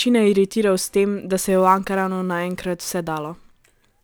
iritiral s tem, da se je v Ankaranu naenkrat vse dalo.